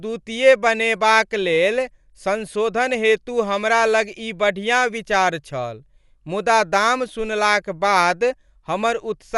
अद्वितीय बनेबाक लेल संशोधन हेतु हमरा लग ई बढ़िया विचार छल, मुदा दाम सुनलाक बाद हमर उत्साह